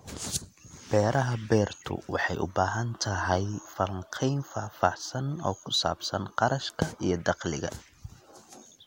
Beeraha Beertu waxay u baahan tahay falanqayn faahfaahsan oo ku saabsan kharashka iyo dakhliga.